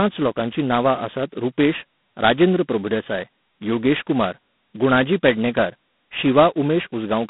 पांच लोकांची नांवां आसात रुपेश, राजेंद्र प्रभुदेसाय, योगेश कुमार, गुणाजी पेडणेकार, शिवा उमेश उसगांवकार.